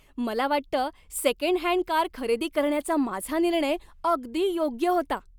मला वाटतं second hand car खरेदी करण्याचा माझा निर्णय अगदी योग्य होता.